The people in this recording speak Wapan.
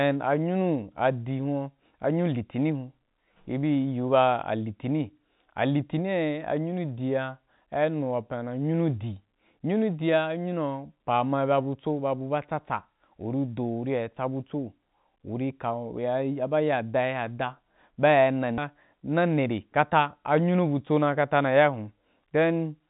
Then a nyunu adi huan a nyun litini hun i bi yi gu ba a litini, a litini a nyun adi a ai wapan iyī gu ba nyunu adi, nyunu adi a’ a nyunu’a pa ba butso ko u ba bu ba tsatsa uri do uri ya tsa butsoꞌu uri ya kau, ba ya da, ya da, ba’a ya nani re kata a nyunu butso na, na na yadiya hun then.